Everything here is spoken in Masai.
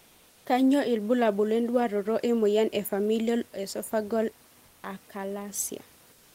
Kanyio ibulabul wenduaroto emoyian e Familial esophageal achalasia?